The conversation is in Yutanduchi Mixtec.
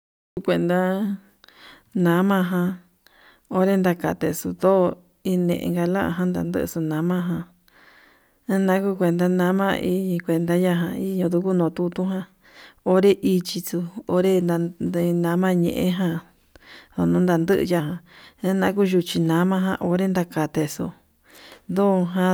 kuenta nama ján onre nakate xuu ndó, endenga lajan nanduxu nama jan nanangu kuenta nama hi hi kuenta yajan hiye'e nduguu nuu tutuján onre ichixu onre naye'e nama ñeján ndono ndanduya ndanaga nduchi yama onre nagan ndexuu ndo janduu